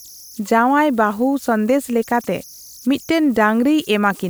ᱡᱟᱣᱟᱭ ᱵᱟᱹᱦᱩ ᱥᱟᱸᱫᱮᱥ ᱞᱮᱠᱟᱛᱮ ᱢᱤᱫᱴᱟᱝ ᱰᱟᱸᱹᱜᱽᱨᱤᱭ ᱮᱢᱟᱠᱤᱱᱟ